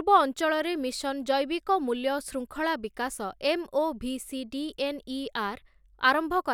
ଅଂଚଳରେ ମିଶନ୍ ଜୈବିକ ମୂଲ୍ୟ ଶୃଙ୍ଖଳା ବିକାଶ ଏମ୍ଓଭିସିଡିଏନ୍ଇଆର୍ ଆରମ୍ଭ